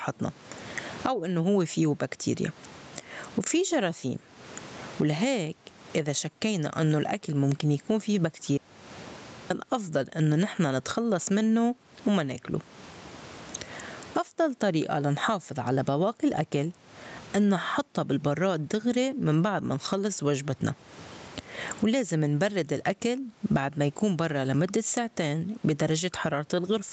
صحّتنا أو إنّو هوِّ فيو باكتيريا وفي جراثيم، ولا هيك إذا شكّينا إنّو الأكل مُمكن يكون في باكتيريا الأفضل إنّو نحن نتخلّص منّو وما ناكلو. أفضل طريئة لنحافظ على بواقي الأكل إنّو حطّا بالبرّاد دغري من بعد ما نخلّض وجبتنا، ولازم نبرّد الأكل بعد ما يكون برّا لمدّة ساعتين بي درجة حرارة الغرفة.